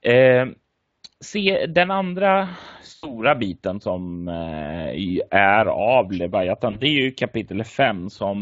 Eh, se den andra stora biten som eh, är av Leviatan. Det är ju kapitel 5